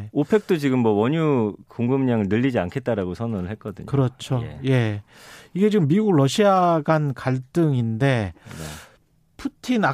오펙도 지금 뭐 원유 공급량을 늘리지 않겠다라고 선언을 했거든요. 그렇죠. 예. 예. 이게 지금 미국 러시아 간 갈등인데 네. 푸틴